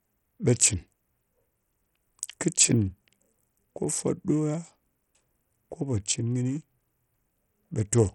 ɓa cin, kɨ cin ko fot ɗo gha, ko po cin kɨni ɓa to,